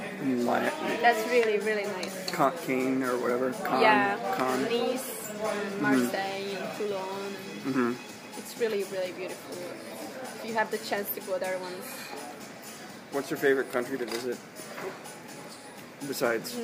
Mm, like That's really really nice. Con- Cane or whatever. Cannes, yeah, Cannes. Nice, mm-hmm. Marseille, Toulon. hmm It's really really beautiful. If you have the chance to go there once. What's your favorite country to visit? Besides.